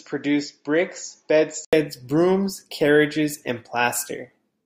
produced bricks, bedsteads, brooms, carriages and plaster.